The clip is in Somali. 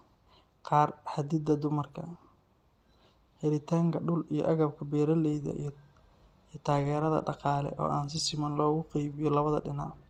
qaar xadida dumarka, helitaanka dhul iyo agabka beeralayda, iyo taageerada dhaqaale oo aan si siman loogu qeybiyo labada dhinac.